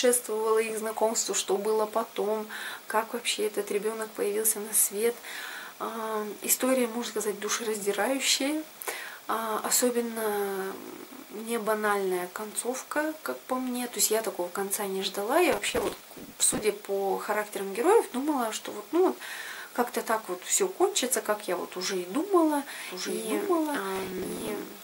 предшествовало их знакомству, что было потом, как вообще этот ребенок появился на свет. История, можно сказать, душераздирающая. А, особенно не банальная концовка, как по мне. То есть я такого конца не ждала. Я вообще вот, судя по характерам героев, думала, что вот, ну, вот, как-то так вот все кончится, как я вот уже и думала. И эм,